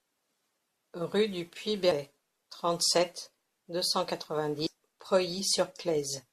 Rue du Puits Berthet, trente-sept, deux cent quatre-vingt-dix Preuilly-sur-Claise